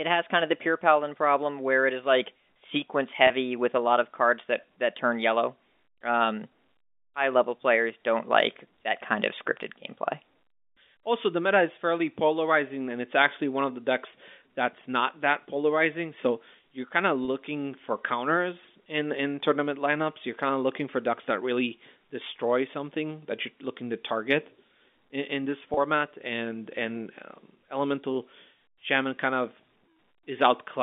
it has kind of the pure paladin problem where it is like sequence heavy with a lot of cards that that turn yellow. Um, high level players don't like that kind of scripted gameplay. Also, the meta is fairly polarizing, and it's actually one of the decks that's not that polarizing. So you're kind of looking for counters in in tournament lineups. You're kind of looking for decks that really destroy something that you're looking to target in, in this format. And and um, elemental shaman kind of is outclassed